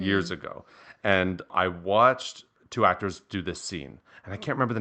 years ago. And I watched two actors do this scene. And I can't remember the